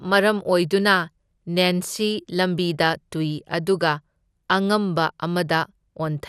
ꯃꯔꯝ ꯑꯣꯏꯗꯨꯅ ꯅꯦꯟꯁꯤ ꯂꯝꯕꯤꯗ ꯇꯨꯢ ꯑꯗꯨꯒ ꯑꯉꯝꯕ ꯑꯃꯗ ꯑꯣꯟꯊꯩ꯫